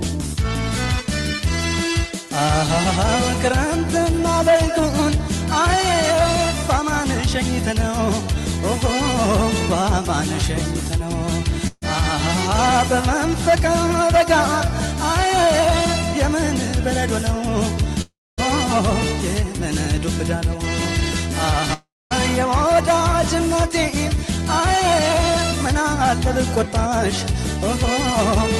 በማን ሸኝት ነው በመንፈቀ በጋ የምን በረዶ ነው የምን ዱብዳ ነው የወዳጅነቴ ምን አለ ብቆጣሽ